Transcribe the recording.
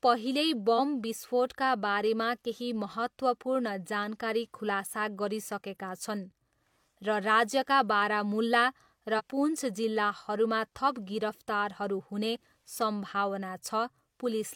पहिल्यै बम विस्फोटका बारेमा केही महत्त्वपूर्ण जानकारी खुलासा गरिसकेका छन्, र राज्यका बारामुल्ला पुन्च जिल्लाहरूमा थप गिरफ्तारहरू हुने सम्भावना छ, पुलिसले